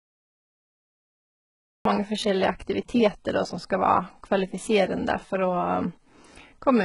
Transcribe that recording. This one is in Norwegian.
mange forskjellige aktiviteter, da, som skal være kvalifiserende for å komme